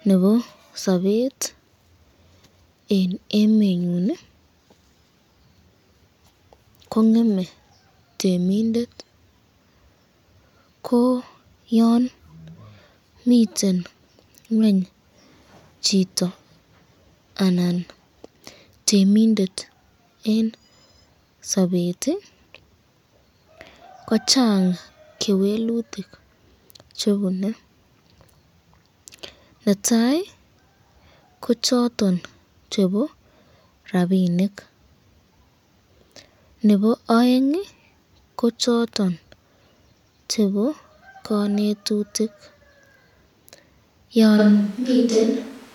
nebo sabet eng emenyu ko ngeme temindet, ko yan miten ngweny chito anan temindet eng sabet ko chang kewelutik chebune, netai ko choton chebo rapinik, nebo aeng ko choton chebo kanetutuk, yon miten